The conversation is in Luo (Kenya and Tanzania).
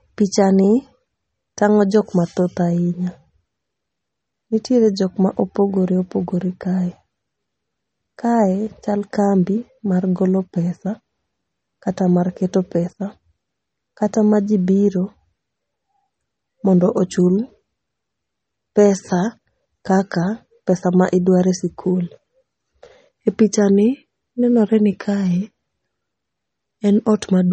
Pichani tang'o jok mathoth ahinya, nitiere jok ma opogore opogore kae. Kae chal kambi mar golo pesa kata mar keto pesa, kata ma ji biro mondo ochul pesa kaka pesa ma idwaro e sikul. E pichani nenore ni kae, en ot